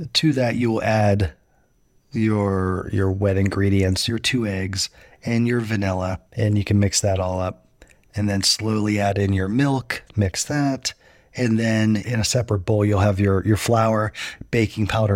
To that, you will add your your wet ingredients, your two eggs, and your vanilla, and you can mix that all up and then slowly add in your milk, mix that. And then in a separate bowl, you'll have your, your flour, baking powder,